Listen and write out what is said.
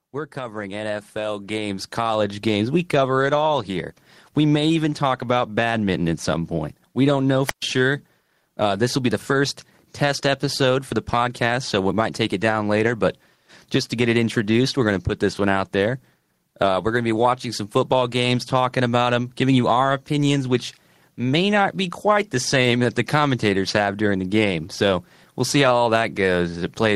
We're covering NFL games, college games, we cover it all here. We may even talk about badminton at some point. We don't know sure. Uh, this will be the first test episode for the podcast, so we might take it down later, but just to get it introduced, we're going to put this one out there. Uh, we're going to be watching some football games, talking about them, giving you our opinions, which may not be quite the same that the commentators have during the game. So we'll see how all that goes as it plays